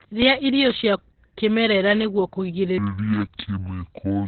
rĩa irio cia kĩmerera nĩguo kũgirĩrĩrĩa chemical